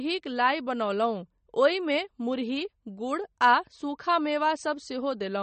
मुरहिक लाइ बनौलहुँ, ओहिमे मुरहि, गुड़ आ सूखा मेवा सब सेहो देलहुँ।